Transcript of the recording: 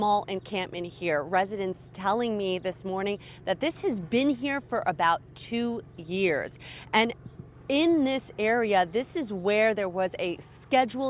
small encampment here. Residents telling me this morning that this has been here for about two years. And in this area, this is where there was a scheduled